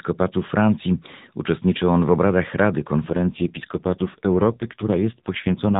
episkopatu Francji. Uczestniczy on w obradach Rady Konferencji Episkopatów Europy, która jest poświęcona